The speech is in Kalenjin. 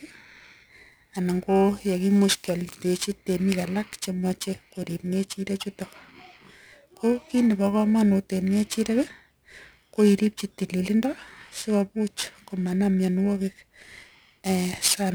chang, kiit nebo kamanut ing kechirek ko irip tililindo si manam mionwogik